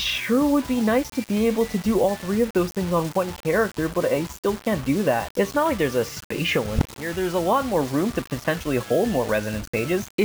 sure would be nice to be able to do all three of those things on one character, but I still can't do that. It's not like there's a spatial limit here, there's a lot more room to potentially hold more resonance pages. If